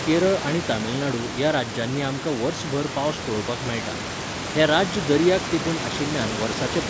केरळ आनी तामीळनाडू ह्या राज्यांनी आमकां वर्सभर पावस पळोवपाक मेळटा. हें राज्य दर्याक तेंकून आशिल्ल्यान वर्साचे